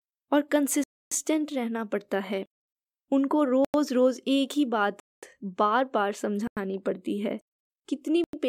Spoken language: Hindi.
और कंसिस्टेंट रहना पड़ता है उनको रोज़ रोज़ एक ही बात बार बार समझानी पड़ती है कितनी